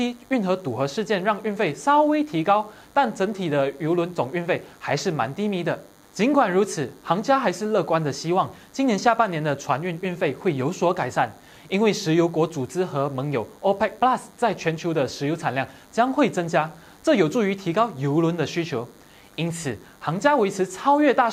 期运河堵河事件让运费稍微提高，但整体的邮轮总运费还是蛮低迷的。尽管如此，行家还是乐观的希望今年下半年的船运运费会有所改善，因为石油国组织和盟友 OPEC Plus 在全球的石油产量将会增加，这有助于提高油轮的需求。因此，行家维持超越大